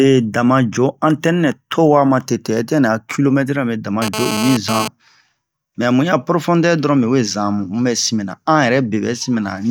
me dama djo antɛn nɛ towa ma tete hɛtina ni a kilomɛtrira mɛ dama djo un'mi zan mɛ mu'i ya profondeur dron me we zanmu mu bɛ sin mɛna an yɛrɛ be bɛ sin mɛna